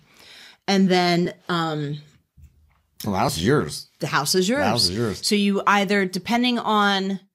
And then um well, the house is yours. The house is yours. The house is yours. So you either depending on